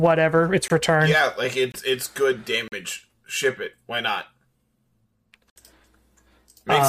whatever it's return. Yeah, like it's it's good damage. Ship it. Why not? Makes